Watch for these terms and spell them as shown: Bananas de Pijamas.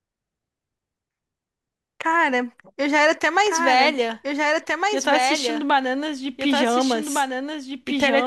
Cara, eu já era até mais velha e eu tava assistindo Bananas de